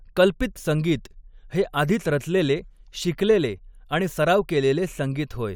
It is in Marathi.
कल्पित संगीत हे आधीच रचलेले, शिकलेले आणि सराव केलेले संगीत होय.